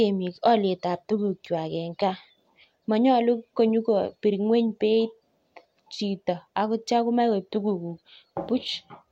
temik olietab tukukwai eng gaa. Manyolu konyokabir ng'weny beit chito aneitio komachei koip tukukuk puch